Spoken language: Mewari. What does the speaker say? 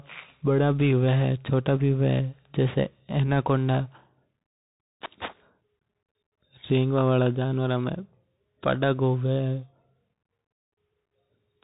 कई तरह रा हवे अनमे कई वड़ा हवे और कई छोटा हवे जैसे एनाकोंडा। रेंगवा वाला जनावरा हु पड़ा गो हवे और